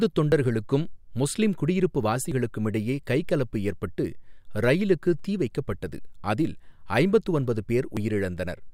இந்துத் தொண்டர்களுக்கும் முஸ்லிம் குடியிருப்பு வாசிகளுக்கும் இடையே கைகலப்பு ஏற்பட்டு ரயிலுக்கு தீ வைக்கப்பட்டது, அதில் ஐம்பத்து ஒன்பது பேர் உயிரிழந்தனர்.